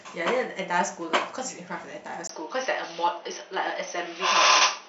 ya then the entire school laugh cause it's in front of the entire school cause it's like a mod is like a assembly kind of thing